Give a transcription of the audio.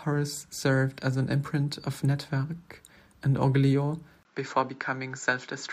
Horris served as an imprint of Nettwerk and Oglio before becoming